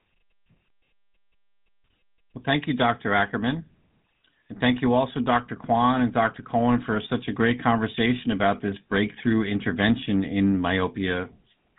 Well, thank you, Dr. Akerman. And thank you also, Dr. Kwan and Dr. Coan, for such a great conversation about this breakthrough intervention in myopia